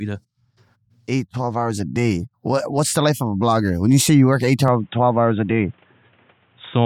it. Eight, 12 hours a day. What What's the life of a blogger? When you say you work eight, 12, 12 hours a day. So